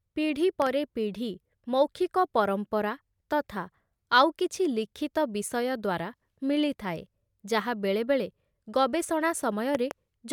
ପିଢ଼ି ପରେ ପିଢ଼ି ମୌଖିକ ପରମ୍ପରା ତଥା ଆଉ କିଛି ଲିଖିତ ବିଷୟ ଦ୍ୱାରା ମିଳିଥାଏ, ଯାହା ବେଳେବେଳେ ଗବେଷଣା ସମୟରେ